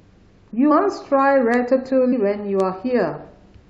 you must try Ratatouille when you are here